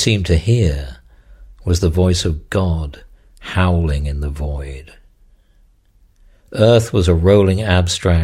seemed to hear was the voice of God howling in the void. Earth was a rolling abstract,